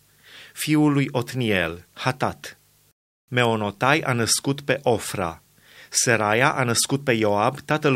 Fiul lui Otniel, Hatat. Meonotai a născut pe Ofra. Seraia a născut pe Ioab, tatăl